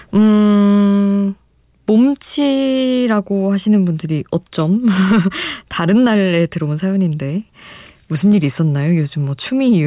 음, 몸치라고 하시는 분들이 어쩜 다른 날에 들어온 사연인데 무슨 일이 있었나요? 요즘 뭐 춤이